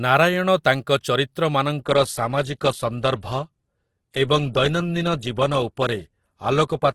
ନାରାୟଣ ତାଙ୍କ ଚରିତ୍ରମାନଙ୍କର ସାମାଜିକ ସନ୍ଦର୍ଭ ଏବଂ ଦୈନନ୍ଦିନ ଜୀବନ ଉପରେ ଆଲୋକପାତ